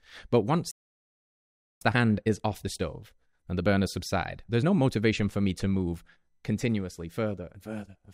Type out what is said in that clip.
But once the hand is off the stove and the burners subside, there's no motivation for me to move continuously further and further and